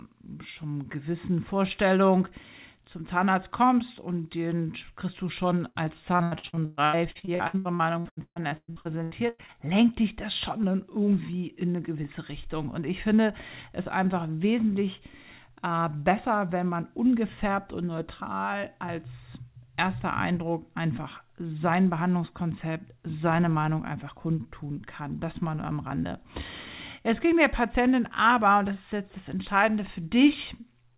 schon gewissen Vorstellung zum Zahnarzt kommst und den kriegst du schon als Zahnarzt schon drei, vier andere Meinungen von Zahnärzten präsentiert, lenkt dich das schon dann irgendwie in eine gewisse Richtung. Und ich finde es einfach wesentlich äh, besser, wenn man ungefärbt und neutral als erster Eindruck einfach sein Behandlungskonzept, seine Meinung einfach kundtun kann. Das mal nur am Rande. Es ging der Patientin aber, und das ist jetzt das Entscheidende für dich,